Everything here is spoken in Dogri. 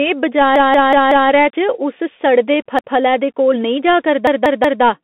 में बजारै च उस सड़दे फलै दे कोल नेईं जा करदा।